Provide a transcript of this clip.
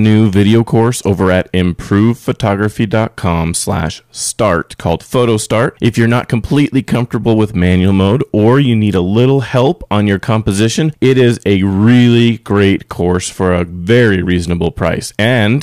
new video course over at improvephotography.com slash start called Photo Start. If you're not completely comfortable with manual mode or you need a little help on your composition, it is a really great course for a very reasonable price. And